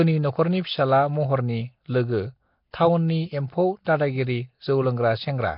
धोनि नखरनि फिसाला महरनि लोगो थावननि एमफौ दादागिरि जौ लोंग्रा सेंग्रा